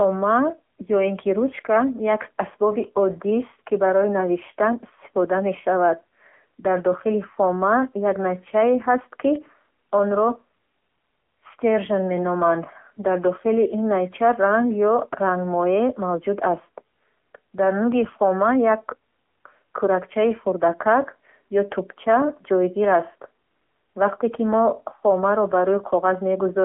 Хома ё ин ки ручка як асбоби оддист, ки барои навиштан истифода мешавад. Дар дохили хома як найчае ҳаст, ки онро стержен меноманд. Дар дохили ин найча ранг ё рангмоеъ мавҷуд аст. Дар нӯги хома як куракчаи хурдакак ё тӯбча ҷойгир аст. Вақте ки мо қаламро ба рӯи қоғаз мегузорем